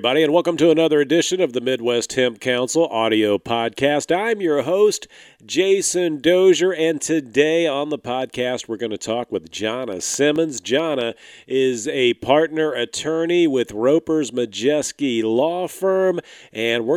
everybody, and welcome to another edition of the Midwest Hemp Council audio podcast. I'm your host, Jason Dozier, and today on the podcast, we're going to talk with Jana Simmons. Jana is a partner attorney with Ropers Majeski Law Firm, and we're